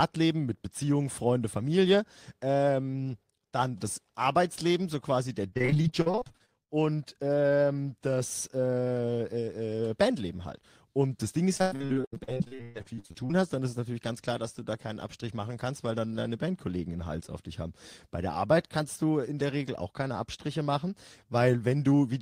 Privatleben mit Beziehungen, Freunde, Familie. Ähm, dann das Arbeitsleben, so quasi der Daily Job und ähm, das äh, äh, äh Bandleben halt. Und das Ding ist halt, wenn du im Bandleben sehr viel zu tun hast, dann ist es natürlich ganz klar, dass du da keinen Abstrich machen kannst, weil dann deine Bandkollegen einen Hals auf dich haben. Bei der Arbeit kannst du in der Regel auch keine Abstriche machen, weil wenn du wie die